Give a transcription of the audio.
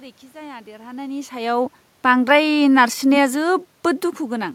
जेरैखिजाया देरहानायनि सायाव बांद्राय नारसिननाया जोबोद दुखु गोनां!